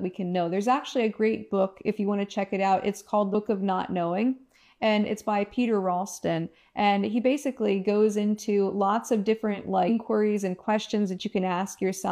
we can know. There's actually a great book, if you want to check it out, it's called Book of Not Knowing and it's by Peter Ralston. And he basically goes into lots of different like inquiries and questions that you can ask yourself